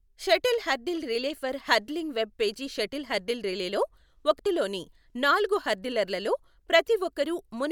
shuttle hurdle relay per hurdling web page shuttle hurdle రిలేలో, ఒక జట్టులోని నాలుగు హర్డిలర్లలో ప్రతి ఒక్కరూ